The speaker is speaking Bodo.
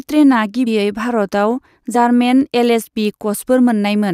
ट्रेइना गिबियै भारताव जारमेन एलऐचबि क'चफोर मोननायमोन।